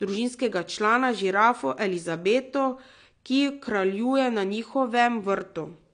družinskega člana, žirafo Elizabeto, ki kraljuje na njihovem vrtu.